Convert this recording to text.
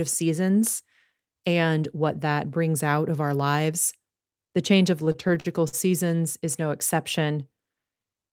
of seasons and what that brings out of our lives. The change of liturgical seasons is no exception.